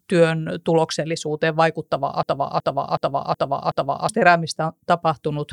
työn tuloksellisuuteen vaikuttava semmoista heräämistä on tapahtunut,